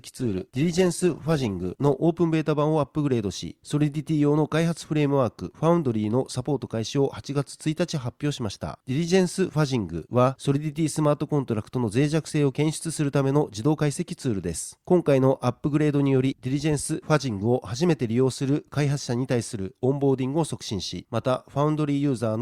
ツールディリジェンスファジングのオープンベータ版をアップグレードし、ソリディティ用の開発フレームワークファウンドリーのサポート開始を8月1日発表しました。ディリジェンスファジングはソリディティスマートコントラクトの脆弱性を検出するための自動解析ツールです。今回のアップグレードにより、ディリジェンスファジングを初めて利用する開発者に対するオンボーディングを促進し、またファウンドリーユーザー